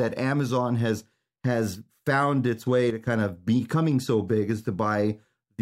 that amazon has has found its way to kind of becoming so big is to buy